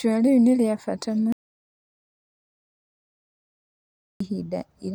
Itua rĩu nĩ rĩa bata mũno ihinda